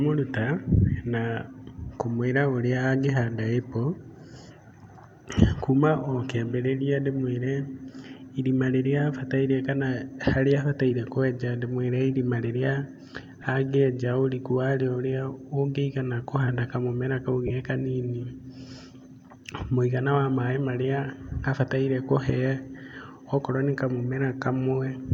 Ingĩmũruta na kũmwĩra ũrĩa angĩhanda apple. Kuma o kĩambĩrĩria ndĩmwĩre irima rĩrĩa abataire kana harĩa abataire kwenja ndĩmwĩre irima rĩrĩa angĩenja, ũriku warĩo ũrĩa ũngĩigana kũhanda kamũmera kau gekanini, mũigana wa maaĩ marĩa abataire kũhe. O korwo nĩ kamũmera kamwe